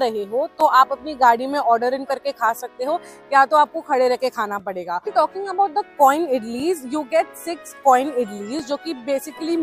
रहे हो तो आप अपनी गाड़ी में ऑर्डर इन करके खा सकते हो या तो आपको खड़े रह के खाना पड़ेगा talking about the coin idlis you get six coin idlis जो कि बेसिकली